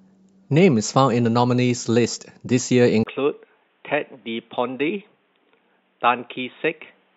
names found in the nominees' list this year include Ted De Ponti Tan Kee Sek